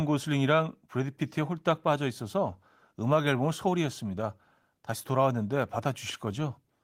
고슬링이랑 브래드 피트에 홀딱 빠져 있어서 음악 앨범을 소홀히 했습니다. 다시 돌아왔는데 받아주실 거죠?